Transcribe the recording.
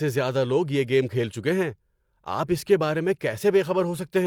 سے زیادہ لوگ یہ گیم کھیل چکے ہیں۔ آپ اس کے بارے میں کیسے بے خبر ہو سکتے